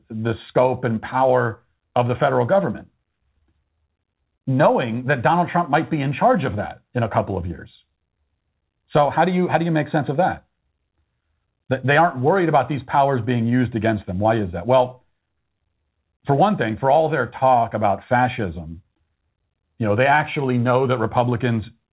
the scope and power of the federal government knowing that Donald Trump might be in charge of that in a couple of years. So how do you how do you make sense of that? They aren't worried about these powers being used against them. Why is that? Well, for one thing, for all their talk about fascism, you know, they actually know that Republicans